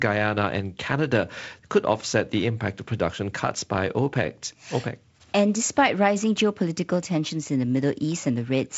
Guyana, and Canada could offset the impact of production cuts by OPEC. OPEC. And despite rising geopolitical tensions in the Middle East and the Red